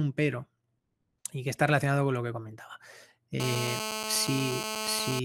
un pero, y que está relacionado con lo que comentaba. Eh, si, si,